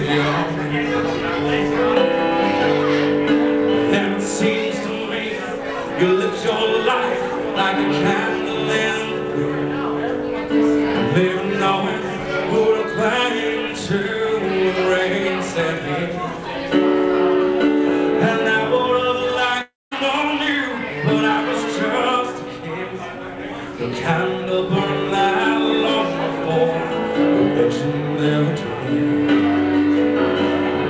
your mind And it seems to me You lived your life like a candle in the Living candle burn that long before the direction never to you.